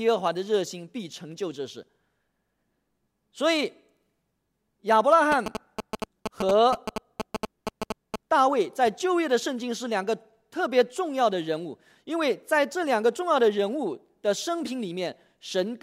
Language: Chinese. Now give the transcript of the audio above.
耶和华的热心必成就这事。所以亚伯拉罕和。大卫在旧约的圣经是两个特别重要的人物，因为在这两个重要的人物的生平里面，神